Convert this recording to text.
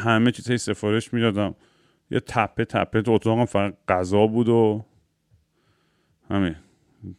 همه چی سفارش میدادم یه تپه تپه تو اتاقم فقط غذا بود و همین